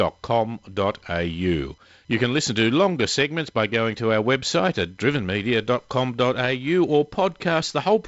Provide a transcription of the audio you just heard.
drivenmedia.com.au. You can listen to longer segments by going to our website at drivenmedia.com.au or podcast the whole